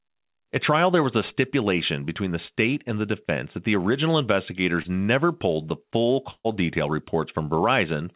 At trial, there was a stipulation between the state and the defense that the original investigators never pulled the full call detail reports from Verizon